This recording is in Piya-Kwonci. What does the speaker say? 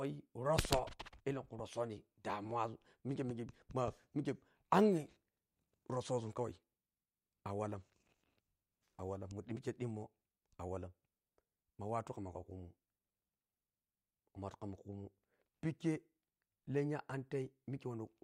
rosso elemkui rossone damuwazun mike menhi ma mike annyi rossozun kawai awalan, awalam mu timike ɗimmo awalam ma watu kamma kaukumun ma watu kaukumun pikkei lenya antei mike wanna